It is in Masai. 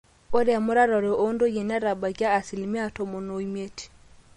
ore emuratare oontoyie netabaikia asilimia tomon oimiet